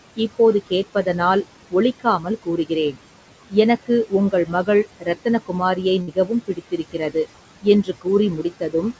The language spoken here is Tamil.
இப்போது கேட்பதனால், ஒளிக்காமல் கூறுகிறேன், எனக்கு உங்கள் மகள் இரத்தினகுமாரியை மிகவும் பிடித்திருக்கிறது, என்று கூறி முடித்ததும்,